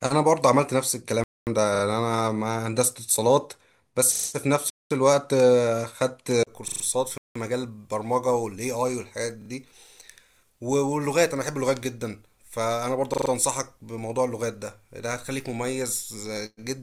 انا برضه عملت نفس الكلام ده يعني انا ما هندسة اتصالات بس في نفس الوقت آه، خدت كورسات في مجال البرمجة والاي اي والحاجات دي و- واللغات انا بحب اللغات جدا فانا برضه انصحك بموضوع اللغات ده ده هتخليك مميز آه،